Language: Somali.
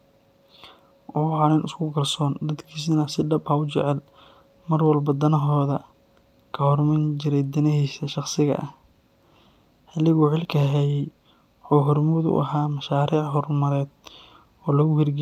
Wuxuu ahaa nin isku kalsoon, dadkiisana si dhab ah u jecel, mar walbana danahooda ka hormarin jiray danihiisa shakhsiga ah. Xilligii uu xilalka hayey wuxuu hormuud u ahaa mashaariic horumarineed oo laga